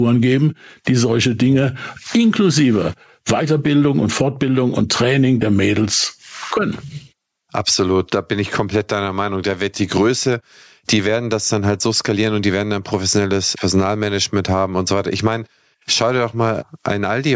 geben, die solche Dinge inklusive Weiterbildung und Fortbildung und Training der Mädels können. Absolut, da bin ich komplett deiner Meinung. Da wird die Größe, die werden das dann halt so skalieren und die werden dann professionelles Personalmanagement haben und so weiter. Ich meine, schau dir doch mal ein Aldi